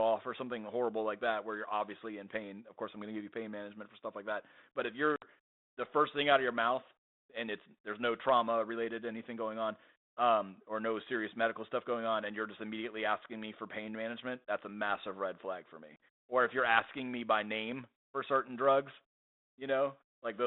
off or something horrible like that where you're obviously in pain of course i'm going to give you pain management for stuff like that but if you're the first thing out of your mouth and it's there's no trauma related anything going on um, or no serious medical stuff going on and you're just immediately asking me for pain management that's a massive red flag for me or if you're asking me by name for certain drugs you know like